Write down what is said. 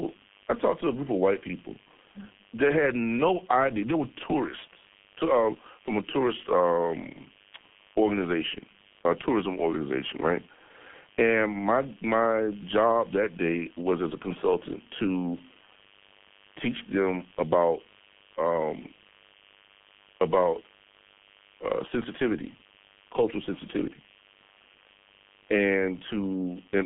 I talked to a group of white people that had no idea. They were tourists to, uh, from a tourist um, organization a tourism organization, right? And my my job that day was as a consultant to teach them about um, about uh, sensitivity, cultural sensitivity, and to and